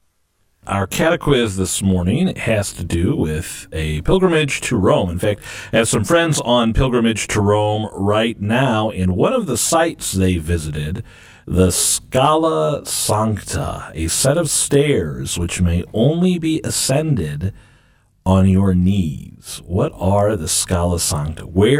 Our catequiz this morning has to do with a pilgrimage to Rome. In fact, I have some friends on pilgrimage to Rome right now, and one of the sites they visited, the Scala Sancta, a set of stairs which may only be ascended on your knees. What are the Scala Sancta? Where